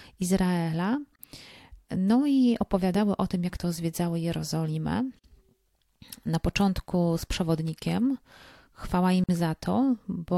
Izraela. No i opowiadały o tym, jak to zwiedzały Jerozolimę. Na początku z przewodnikiem, Chwała im za to,